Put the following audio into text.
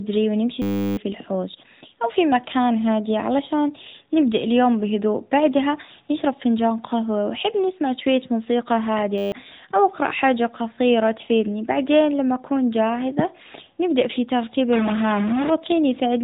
جهوة بالحليب مع شوية موسيقى خفيفة ونجضي شوية وجت مع نفسي جبل ما نبدأ في الخدمة